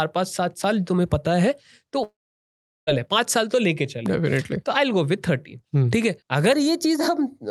पाँच सात साल तुम्हें पता है तो चले पाँच साल तो लेके चले Definitely. तो आई गो विथ थर्टीन ठीक है अगर ये चीज हम एंड्रॉयड